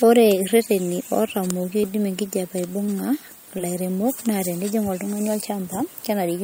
Ore ireteni otamooki oidim enkijape aibunga, ilairemok naa tenijing oltungani olchamba, kenarikino